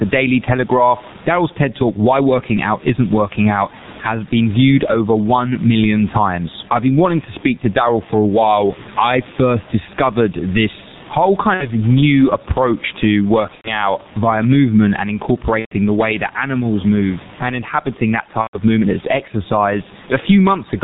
Daily Telegraph. Daryl's TED Talk, Why Working Out Isn't Working Out, has been viewed over 1 million times. I've been wanting to speak to Daryl for a while I first discovered this whole kind new approach to working out via movement and incorporating the way that animals move and inhabiting that type movement as exercise a few months